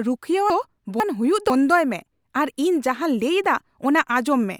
ᱨᱩᱠᱷᱤᱭᱟᱹᱣᱟᱱ ᱦᱩᱭᱩᱜ ᱫᱚ ᱵᱚᱱᱫᱚᱭ ᱢᱮ ᱟᱨ ᱤᱧ ᱡᱟᱦᱟᱧ ᱞᱟᱹᱭ ᱮᱫᱟ ᱚᱱᱟ ᱟᱸᱧᱡᱚᱢ ᱢᱮ